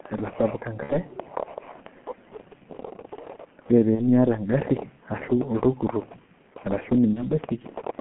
etasapuka inkare, ore pemieta engarri ashu oltuktuk arashu ninye embaisikel